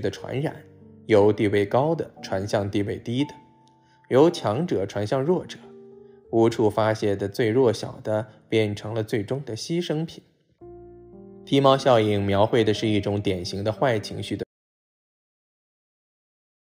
的传染，由地位高的传向地位低的，由强者传向弱者。无处发泄的最弱小的，变成了最终的牺牲品。剃毛效应描绘的是一种典型的坏情绪的